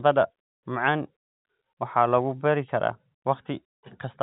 macaan waxaa lagu beeri karaa wakhti kasta.